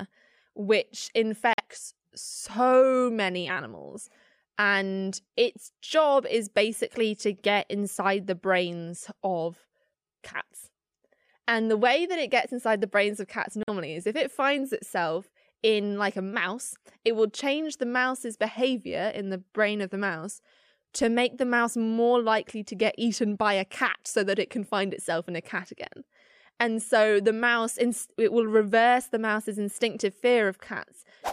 which infects so many animals and its job is basically to get inside the brains of cats. And the way that it gets inside the brains of cats normally is if it finds itself in like a mouse, it will change the mouse's behavior in the brain of the mouse to make the mouse more likely to get eaten by a cat so that it can find itself in a cat again. And so the mouse inst- it will reverse the mouse's instinctive fear of cats